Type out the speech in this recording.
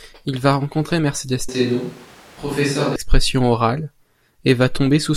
Il va rencontrer Mercedes Tainot, professeur d'expression orale, et va tomber sous